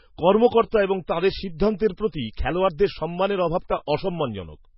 কর্মকর্তা এবং তাঁদের সিদ্ধান্তের প্রতি খেলোয়াড়দের সম্মানের অভাবটা অসম্মানজনক।